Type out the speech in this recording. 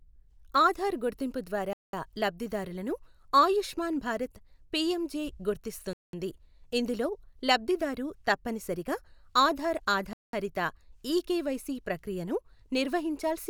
ఆధార్ గుర్తింపు ద్వారా లబ్ధిదారులను ఆయుష్మాన్ భారత్ పీఎం జె గుర్తిస్తుంది, ఇందులో లబ్ధిదారు తప్పనిసరిగా ఆధార్ ఆధారిత ఈ కెవైసి ప్రక్రియను నిర్వహించాల్సి